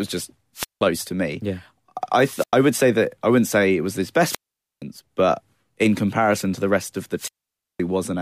was just close to me. Yeah, I th- I would say that I wouldn't say it was his best performance, but in comparison to the rest of the wasn't